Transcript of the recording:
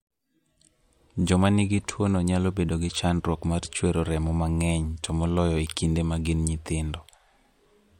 Joma nigi tuwono nyalo bedo gi chandruok mar chwero remo mang'eny, to moloyo e kinde ma gin nyithindo.